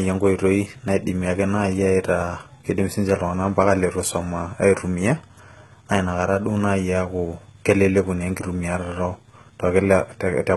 naaji enkoitoi naa kidim naa mpaka leitu isuma, aitumia naa inakata naaji eeku, keleleku naa enkitumiarato te